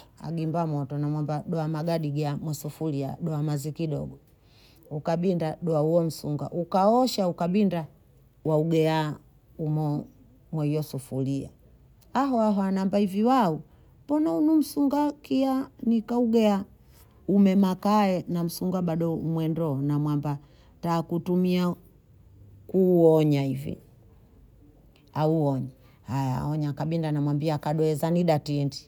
agimba moto namwamba doha magadi gea mwi sufuria doha mazi kidogo, ukabinda doha huo msunga, ukaosha ukabinda waugea humo mwa hiyo sufuria, aho aho anambia hivi wahu mbona hunu msunga kiya nikaugea umemakaye na msunga bado u mwe ndoo, namwamba takutumia kuuonya hivi, auonye, haya onya akabinda namwambia kadohe zanida tindi